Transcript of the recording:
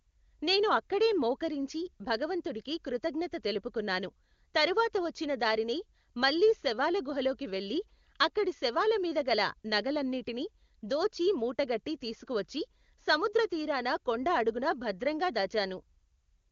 నేను అక్కడే మోకరించి భగవంతుడికి కృతజ్ఞత తెలుపుకున్నాను తరువాత వచ్చిన దారినే మళ్ళీ శవాల గుహలోకి వెళ్ళి అక్కడి శవాల మీద గల నగలన్నీటినీ దోచి మూటగట్టి తీసుకువచ్చి సముద్ర తీరాన కొండ అడుగున భద్రంగా దాచాను.